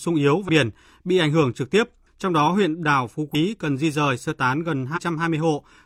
sung yếu biển bị ảnh hưởng trực tiếp. Trong đó huyện đảo Phú Quý cần di rời sơ tán gần 220 hộ